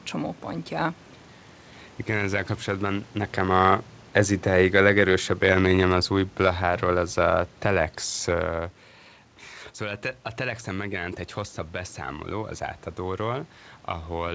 csomópontja. Igen, ezzel kapcsolatban nekem a ez ideig a legerősebb élményem az új Blaháról, az a Telex Szóval a, te- a Telexen megjelent egy hosszabb beszámoló az átadóról, ahol